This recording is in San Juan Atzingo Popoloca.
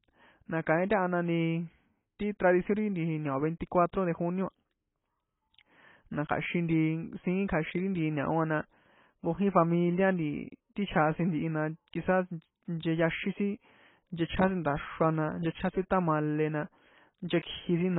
na kaín taha na nti ti tradición ri nti ñao veinticuatro de junio na kja̱xin nti siín kja̱xin ri nti ñao a na nkojin familia ti chjasin ntihi na quizás ncheyaxín sin nchechján sin nda̱xra na nchechján sin tamale na nchekji sin